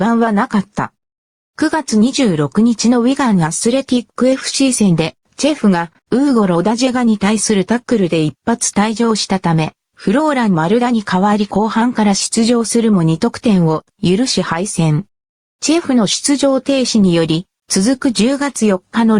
番はなかった。9月26日のウィガンアスレティック FC 戦でチェフがウーゴ・ロダジェガに対するタックルで一発退場したため、フローラン・マルダに代わり後半から出場するも2得点を許し敗戦。チェフの出場停止により、続く10月4日の